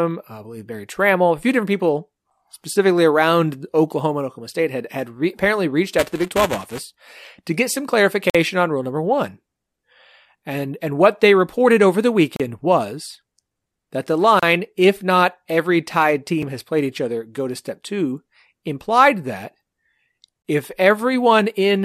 I believe Berry Tramel, a few different people specifically around Oklahoma and Oklahoma State, had had re- apparently reached out to the Big 12 office to get some clarification on rule number one. And and what they reported over the weekend was that the line, if not every tied team has played each other, go to step two, implied that if everyone in